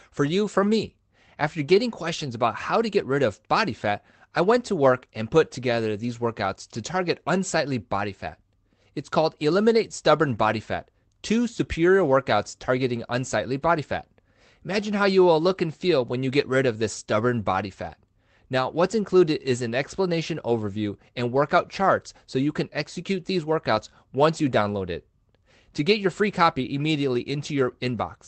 for you from me. After getting questions about how to get rid of body fat, I went to work and put together these workouts to target unsightly body fat. It's called Eliminate Stubborn Body Fat, two superior workouts targeting unsightly body fat. Imagine how you will look and feel when you get rid of this stubborn body fat. Now, what's included is an explanation overview and workout charts so you can execute these workouts once you download it. To get your free copy immediately into your inbox,